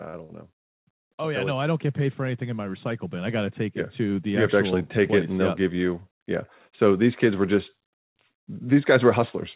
I don't know. Oh yeah, so no, I don't get paid for anything in my recycle bin. I got to take it yeah. to the. You have to actually take place. it, and they'll yeah. give you. Yeah. So these kids were just, these guys were hustlers.